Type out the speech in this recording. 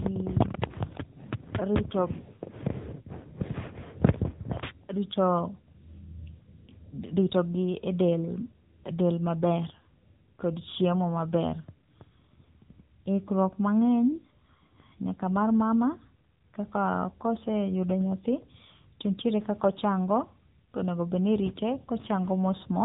rito gi del maber, kod chiemo maber. Ikruok mang'eny nyaka mar mama kaka koseyudo nyathi to nitiere kaka ochang'o, kaka onego obed ni irite kochango mos